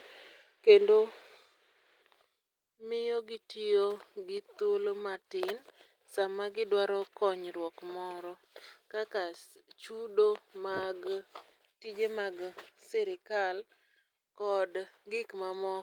kendo miyo gi tiyo gi thuolo matin sama gidwaro konyruok moro kaka chudo mag tije mag sirikal kod gik mamoko